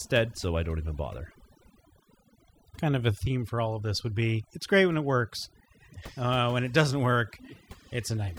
instead, so I don't even bother. Kind of a theme for all of this would be: it's great when it works. Uh, when it doesn't work, it's a nightmare.